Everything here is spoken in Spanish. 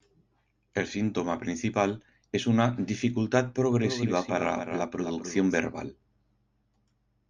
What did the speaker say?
El síntoma principal es una dificultad progresiva para la producción verbal.